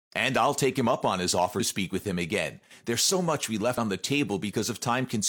And I'll take him up on his offer speak with him again. There's so much we left on the table because of time